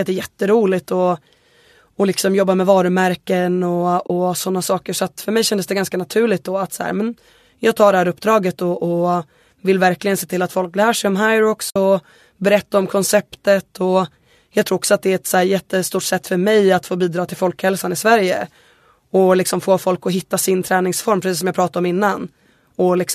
att det är jätteroligt och och liksom jobba med varumärken och, och sådana saker. Så att för mig kändes det ganska naturligt då att så här, men jag tar det här uppdraget och, och vill verkligen se till att folk lär sig om Hyrox och berätta om konceptet och jag tror också att det är ett så jättestort sätt för mig att få bidra till folkhälsan i Sverige och liksom få folk att hitta sin träningsform, precis som jag pratade om innan. Och liksom